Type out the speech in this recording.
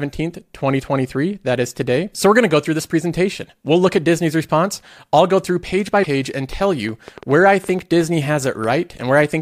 17th, 2023. That is today. So, we're going to go through this presentation. We'll look at Disney's response. I'll go through page by page and tell you where I think Disney has it right and where I think